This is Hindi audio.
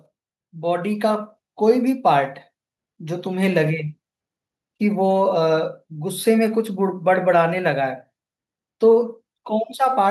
बॉडी का कोई भी पार्ट जो तुम्हें लगे कि वो अ, गुस्से में कुछ बुड़- बड़बड़ाने लगा है तो कौन सा